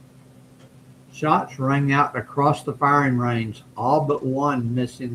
Shots rang out across the firing range, all but one missing